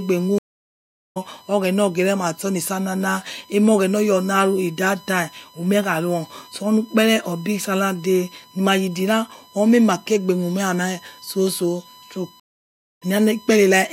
egbe mumayowo oghena ogere masto ni sallah na emioghena oyor narudatime umi ekaru o ukpere of big sallah day nimayidi ra omema kegbemume ma soso ikperero